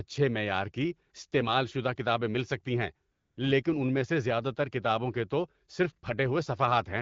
اچھے معیار کی، استعمال شدہ کتابیں مل سکتی ہیں لیکن ان میں سے زیادہ تر کتابوں کے تو صرف پھٹے ہوئے صفحات ہیں۔